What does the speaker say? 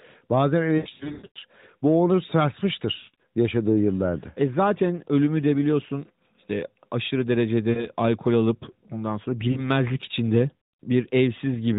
Bazen eleştirilir. Bu onu sarsmıştır yaşadığı yıllarda. E zaten ölümü de biliyorsun işte aşırı derecede alkol alıp ondan sonra bilinmezlik içinde bir evsiz gibi